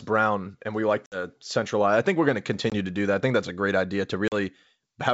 Brown, and we like to centralize. I think we're going to continue to do that. I think that's a great idea to really have